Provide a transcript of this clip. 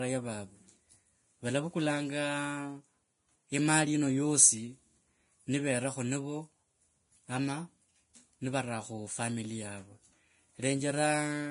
raia vavo vala vukulanga e mali yino yosi nivera khu nivo ama nivara khu famiy yavo. Lenjera